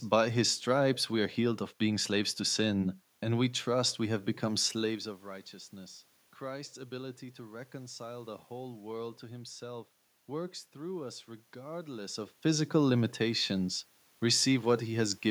by his stripes we are healed of being slaves to sin, and we trust we have become slaves of righteousness. Christ's ability to reconcile the whole world to himself works through us regardless of physical limitations. Receive what he has